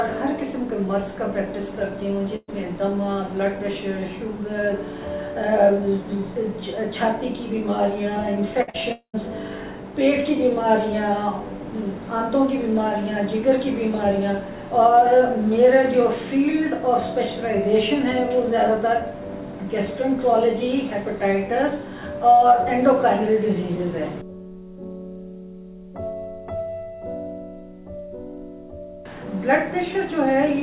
हर किस्म के मर्ज़ का प्रैक्टिस करती हूँ जिसमें दमा ब्लड प्रेशर शुगर छाती की बीमारियाँ इन्फेक्शंस पेट की बीमारियाँ आंतों की बीमारियाँ जिगर की बीमारियाँ और मेरा जो फील्ड ऑफ स्पेशलाइजेशन है वो ज़्यादातर गेस्ट्रेंट्रोलॉजी हेपेटाइटस और एंडोक्राइनल डिजीज़ है प्रेशर जो है